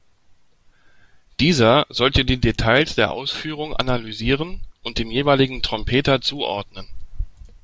Dieser sollte die Details der Ausführung analysieren und dem jeweiligen Trompeter zuordnen.